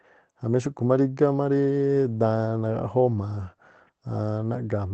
jamí xúꞌkhu̱ má rígá daan nagaꞌjo̱o̱ jma̱a aann- naꞌga̱a̱